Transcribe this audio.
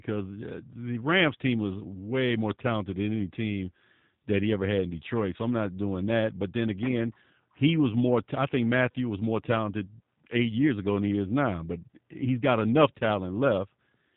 because uh, the Rams team was way more talented than any team that he ever had in Detroit. So I'm not doing that. But then again, he was more. I think Matthew was more talented eight years ago than he is now. But he's got enough talent left,